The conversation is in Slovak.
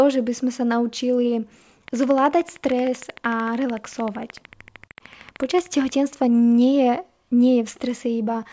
to, že by sme sa naučili zvládať stres a relaxovať. Počas tehotenstva nie je, nie je v strese iba